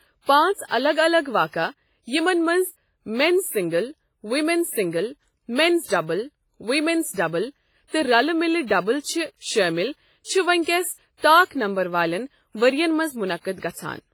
پانٛژ الگ الگ واقعہٕ یِمَن منٛز men's singles, women's singles, men's double, women's double تہٕ رَلہٕ مِلہٕ ڈبل چھِ شٲمِل چھِ وونی کیٚس طاق نمبر والٮ۪ن ورۍ یَن منٛز منعقد گژھان۔